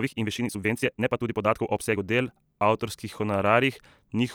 in višini subvencije, ne pa tudi podatkov o obsegu del, avtorskih honorarjih,